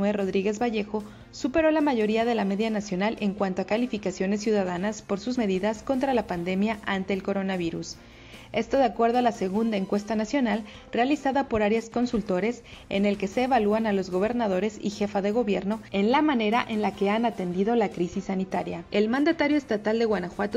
Rodríguez Vallejo superó la mayoría de la media nacional en cuanto a calificaciones ciudadanas por sus medidas contra la pandemia ante el coronavirus. Esto de acuerdo a la segunda encuesta nacional realizada por áreas Consultores, en el que se evalúan a los gobernadores y jefa de gobierno en la manera en la que han atendido la crisis sanitaria. El mandatario estatal de Guanajuato